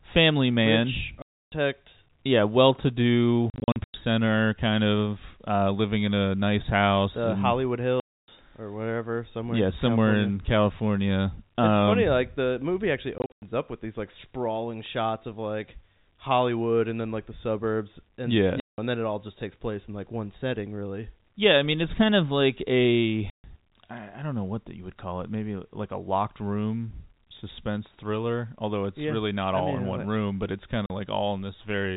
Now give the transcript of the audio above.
family man, rich architect. Yeah, well-to-do, one percenter, kind of uh, living in a nice house, the Hollywood Hills or whatever, somewhere. Yeah, in somewhere California. in California. It's um, funny, like the movie actually opens up with these like sprawling shots of like Hollywood and then like the suburbs, and yeah. you and then it all just takes place in like one setting, really. Yeah, I mean, it's kind of like a I don't know what that you would call it. Maybe like a locked room suspense thriller. Although it's yeah. really not all I mean, in one like, room, but it's kind of like all in this very